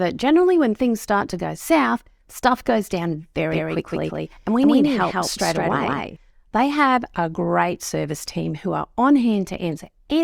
that generally when things start to go south, stuff goes down very quickly and we need help straight away. They have a great service team who are on hand to answer any